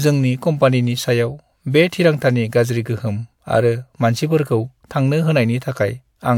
जोंनि कम्पानिनि सायाव बे थिरांथानि गाज्रि गोहोम आरो मानसिफोरखौ थांनो होनायनि थाखाय आं